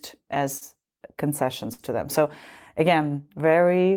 as concessions to them. So, again, very